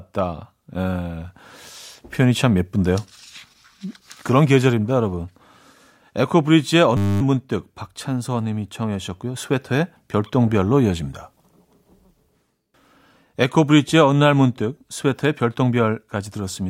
올라왔다. 에, 예. 표현이 참 예쁜데요. 그런 계절입니다, 여러분. 에코브리지의 어느 문득 박찬서님이 청해 주셨고요. 스웨터의 별똥별로 이어집니다. 에코브릿지의 어느 날 문득 스웨터의 별똥별까지 들었습니다.